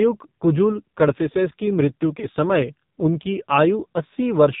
कुजुल कड़फिसेस की मृत्यु के समय उनकी आयु अस्सी वर्ष